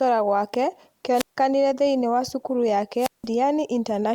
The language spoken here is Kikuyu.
gũcora gwake kĩonekanire thĩine ya cukuru yake Diani International